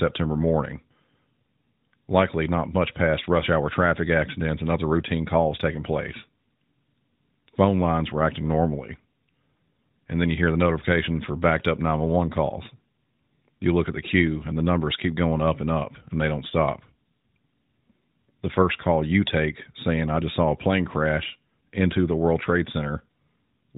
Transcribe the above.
September morning. Likely not much past rush hour traffic accidents and other routine calls taking place phone lines were acting normally. And then you hear the notification for backed up 911 calls. You look at the queue, and the numbers keep going up and up, and they don't stop. The first call you take saying, I just saw a plane crash into the World Trade Center,